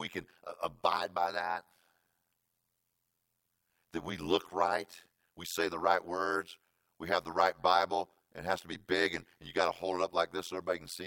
we can uh, abide by that, that we look right, we say the right words, we have the right Bible, and it has to be big, and, and you got to hold it up like this so everybody can see